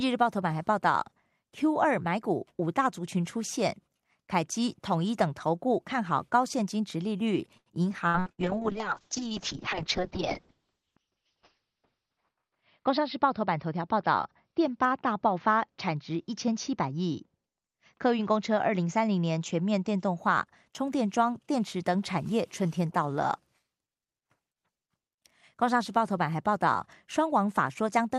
济日报头版还报道，Q 二买股五大族群出现，凯基、统一等投顾看好高现金值利率银行、原物料、记忆体和车电。工商时报头版头条报道。电八大爆发，产值一千七百亿。客运公车二零三零年全面电动化，充电桩、电池等产业春天到了。《工商时报》头版还报道，双王法说将登